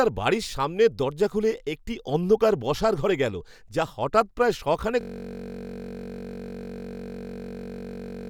তার বাড়ির সামনের দরজা খুলে একটি অন্ধকার বসার ঘরে গেল যা হঠাৎ, প্রায় শ'খানেক